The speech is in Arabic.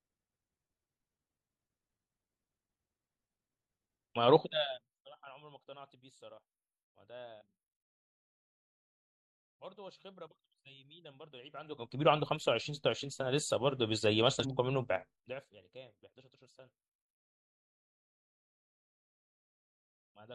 معروف ده الصراحة أنا عمري ما اقتنعت بيه الصراحة ما ده برضه هو خبرة برضه مش زي ميلان برضه لعيب عنده كان كبير عنده 25 26 سنة لسه برضه مش زي مثلا شيربي كان منه بع- ضعف يعني كام ب 11 12 سنة ما ده